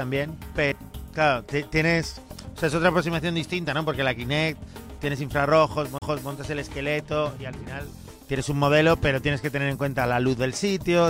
también, claro, tienes... O sea, es otra aproximación distinta, ¿no? Porque la Kinect tienes infrarrojos, montas el esqueleto y al final tienes un modelo, pero tienes que tener en cuenta la luz del sitio,